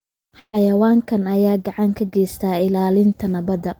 Xayawaankan ayaa gacan ka geysta ilaalinta nabadda.